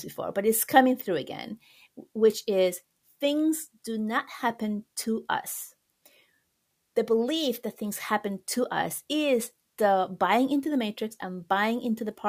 before, but it's coming through again, which is things do not happen to us. The belief that things happen to us is the buying into the matrix and buying into the part